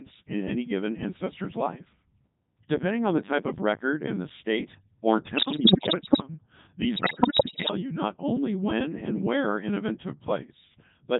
in any given ancestor's life. Depending on the type of record and the state or town you get it from, these records can tell you not only when and where an event took place, but